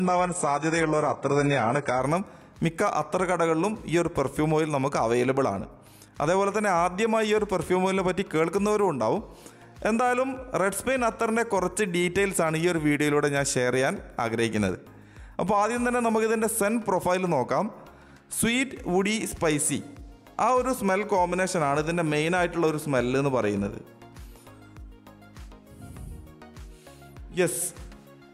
കേട്ടിട്ടുണ്ടാവാൻ സാധ്യതയുള്ള ഒരു അത്തർ തന്നെയാണ് കാരണം മിക്ക അത്തർ കടകളിലും ഈ ഒരു പെർഫ്യൂം ഓയിൽ നമുക്ക് അവൈലബിൾ ആണ് അതേപോലെ തന്നെ ആദ്യമായി ഈ ഒരു പെർഫ്യൂം ഓയിലിനെ പറ്റി കേൾക്കുന്നവരും ഉണ്ടാവും എന്തായാലും റെഡ് സ്പെയിൻ അത്തറിൻ്റെ കുറച്ച് ഡീറ്റെയിൽസ് ആണ് ഈ ഒരു വീഡിയോയിലൂടെ ഞാൻ ഷെയർ ചെയ്യാൻ ആഗ്രഹിക്കുന്നത് അപ്പോൾ ആദ്യം തന്നെ നമുക്കിതിൻ്റെ സെൻ പ്രൊഫൈൽ നോക്കാം സ്വീറ്റ് വുഡി സ്പൈസി ആ ഒരു സ്മെൽ കോമ്പിനേഷൻ ആണ് ഇതിൻ്റെ മെയിൻ ആയിട്ടുള്ള ഒരു സ്മെല്ല് എന്ന് പറയുന്നത് യെസ്